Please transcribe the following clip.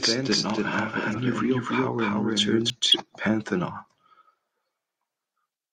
Thant did not have any real power and returned to Pantanaw.